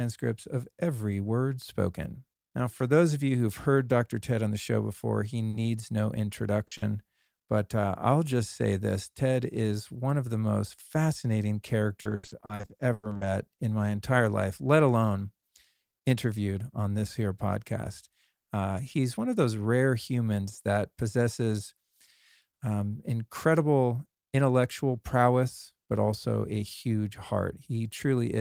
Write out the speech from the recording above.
transcripts of every word spoken. Now, for those of you who've heard Dr. Ted on the show before, he needs no introduction. But uh, I'll just say this Ted is one of the most fascinating characters I've ever met in my entire life, let alone interviewed on this here podcast. Uh, he's one of those rare humans that possesses um, incredible intellectual prowess, but also a huge heart. He truly